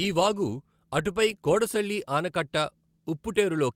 ఈ వాగు అటుపై కోడసళ్లి ఆనకట్ట ఉప్పుటేఱులోకి